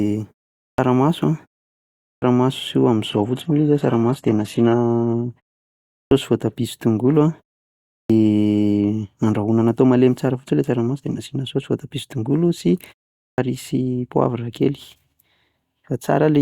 tsaramaso an, tsaramaso amin'izao fotsiny ilay izy an, tsaramaso dia nasiana saosy voatabia sy tongolo an, dia, nandrahona natao malemy tsara fotsiny ilay tsaramaso dia nasiana saosy voatabia sy tongolo sy kary sy poavra kely fa tsara ilay